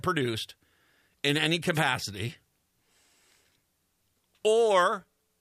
produced in any capacity. Or